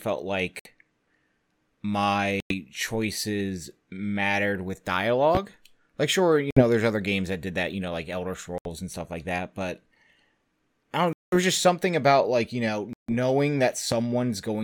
felt like my choices mattered with dialogue. Like, sure, you know, there's other games that did that, you know, like Elder Scrolls and stuff like that, but I don't know, there was just something about like, you know, knowing that someone's going